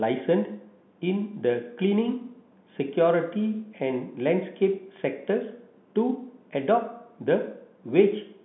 licensed in the cleaning security and landscape sectors to adopt the wage